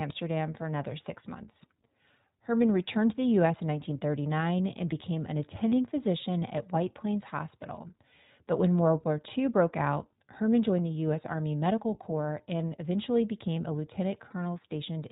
Amsterdam for another six months. Herman returned to the U.S. in 1939 and became an attending physician at White Plains Hospital. But when World War II broke out, Herman joined the U.S. Army Medical Corps and eventually became a lieutenant colonel stationed